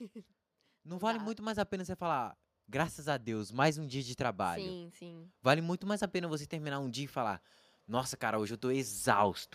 Não vale Exato. Tá. muito mais a pena você falar, graças a Deus, mais um dia de trabalho. Sim, sim. Vale muito mais a pena você terminar um dia e falar, nossa, cara, hoje eu tô exausto.